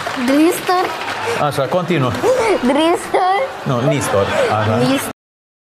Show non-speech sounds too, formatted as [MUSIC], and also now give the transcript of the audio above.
Dristor. Așa, continuă. [LAUGHS] Dristor. Nu, Nistor. Aha. Nistor.